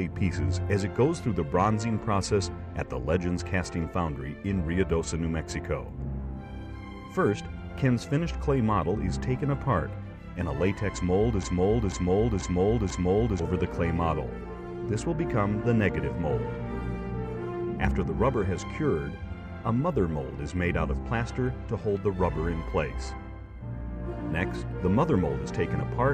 pieces as it goes through the bronzing process at the Legends Casting Foundry in Ruidoso, New Mexico. First, Ken's finished clay model is taken apart and a latex mold is over the clay model. This will become the negative mold. After the rubber has cured, a mother mold is made out of plaster to hold the rubber in place. Next, the mother mold is taken apart